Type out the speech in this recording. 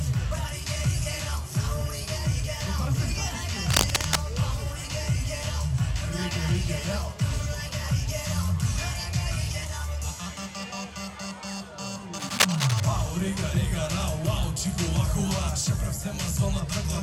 Рига, рига, рау, хула Ще превзема зоната,